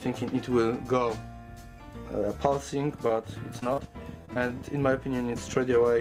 thinking it will go uh, pulsing, but it's not. And in my opinion, it's straight away